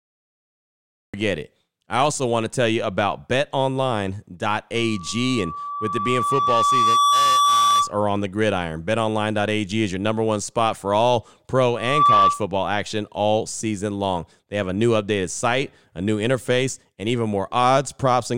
forget it. I also want to tell you about betonline.ag. And with it being football season, all eyes are on the gridiron. Betonline.ag is your number one spot for all pro and college football action all season long. They have a new updated site, a new interface, and even more odds, props, and